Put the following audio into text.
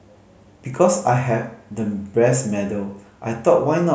because I had the brass medal I thought why not